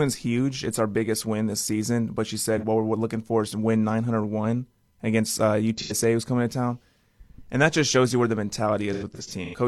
win's huge. It's our biggest win this season. But she said, What we're looking for is to win 901 against uh, UTSA, who's coming to town. And that just shows you where the mentality is with this team. Coach